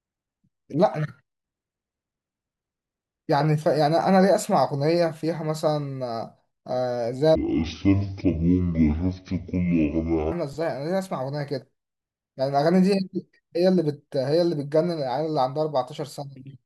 لا يعني ف... يعني انا ليه اسمع اغنيه فيها مثلا آه، آه، زي اسلام كابونجا شفت كل اغنيه عامله ازاي انا ليه اسمع اغنيه كده يعني الاغاني دي هي اللي بت... هي اللي بتجنن العيال اللي عندها 14 سنه دي.